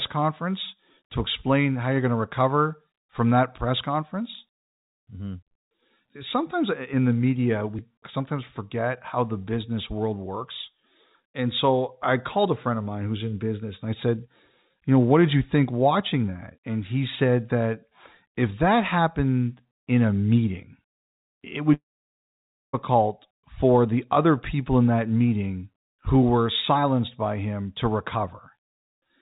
conference to explain how you're going to recover from that press conference? Mm-hmm. Sometimes in the media, we sometimes forget how the business world works and so I called a friend of mine who's in business and I said, you know, what did you think watching that? And he said that if that happened in a meeting, it would difficult for the other people in that meeting who were silenced by him to recover.